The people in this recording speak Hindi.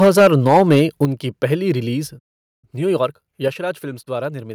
हजार नौ में उनकी पहली रिलीज, न्यूयॉर्क, यशराज फ़िल्म्स द्वारा निर्मित